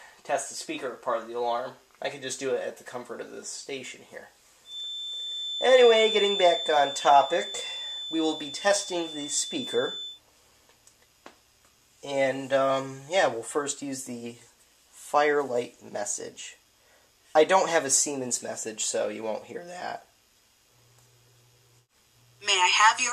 test the speaker part of the alarm. I can just do it at the comfort of the station here. Anyway, getting back on topic, we will be testing the speaker. And, um, yeah, we'll first use the Fire-Lite message. I don't have a Siemens message, so you won't hear that. May I have your